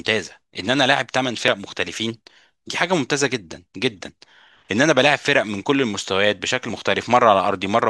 ممتازه ان انا لاعب ثمان فرق مختلفين دي حاجه ممتازه جدا جدا ان انا بلاعب فرق من كل المستويات بشكل مختلف مره على ارضي مره